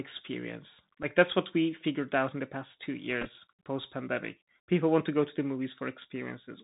experience. Like that's what we figured out in the past two years post pandemic. People want to go to the movies for experiences,